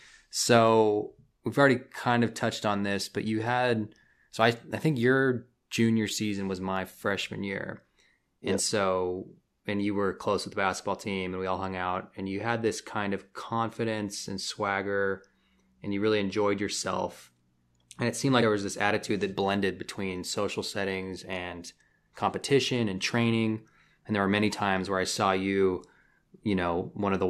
So we've already kind of touched on this, but you had so I I think your junior season was my freshman year, and yep. so and you were close with the basketball team and we all hung out and you had this kind of confidence and swagger and you really enjoyed yourself and it seemed like there was this attitude that blended between social settings and competition and training and there were many times where i saw you you know, one of the